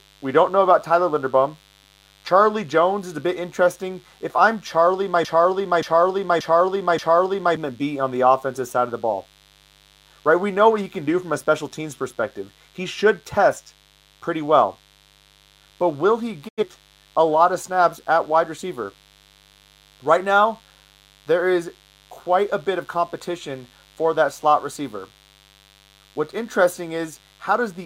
we don't know about Tyler Linderbaum. Charlie Jones is a bit interesting. If I'm Charlie, my involvement be on the offensive side of the ball? Right? We know what he can do from a special teams perspective. He should test pretty well. But will he get a lot of snaps at wide receiver? Right now, there is quite a bit of competition for that slot receiver. What's interesting is how does the